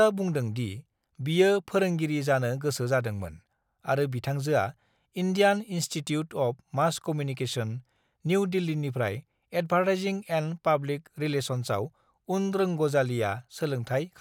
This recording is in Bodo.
बुंदों दि बियो फोरोंगिरि जानो गोसो जादोंमोन आरो बिथांजोआ Indian Institute of Mass Communication, New दिल्लीनिफ्राय एदभारटाइजिं एन्द पाब्लिक रिलेसन्साव उन रोंग'जालिया सोलोंथाइ